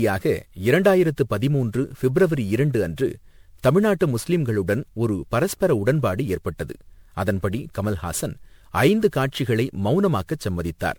இறுதியாக இரண்டாயிரத்து பதிமூன்று ஃபிப்ரவரி இரண்டு அன்று தமிழ்நாட்டு முஸ்லிம்களுடன் ஒரு பரஸ்பர உடன்பாடு ஏற்பட்டது, அதன்படி கமல்ஹாசன் ஐந்து காட்சிகளை மௌனமாக்கச் சம்மதித்தார்.